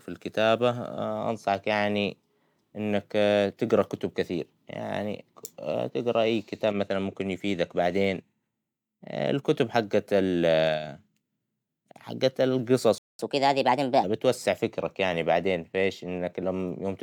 فى الكتابة، أنصحك يعنى إنك تقرا كتب كثير ، يعنى تقرا أى كتاب مثلا ممكن يفيدك بعدين ، الكتب حقة ال - حقة القصص وكدة هذى بعدين بتوسع فكرك بعدين يعنى فى أش إنك يوم ما